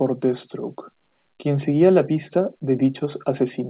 por Deathstroke, quien seguía la pista de dichos